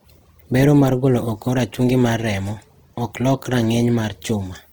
Bero mar golo oko rachungi mar remo oklok rang`iny mar chuma.